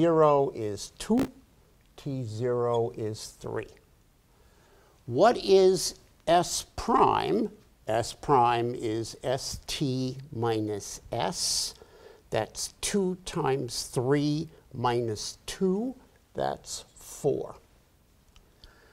is 2, T0 is 3. What is S prime? S prime is ST minus S. That's 2 times 3 minus 2, that's 4.